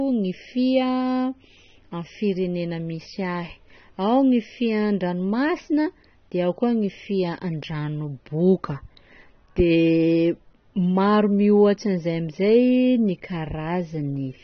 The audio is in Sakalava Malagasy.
gny fia amin'ny firenena misy ahy, ao gny fia an-dranomasina de ao koa gny fia an-dranoboka, de maro mihoatsy an' izay am'izay ny karazan'ny